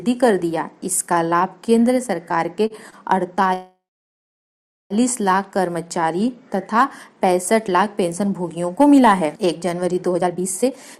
कर दिया इसका लाभ केंद्र सरकार के 48 लाख कर्मचारी तथा पैंसठ लाख पेंशन भोगियों को मिला है एक जनवरी 2020 से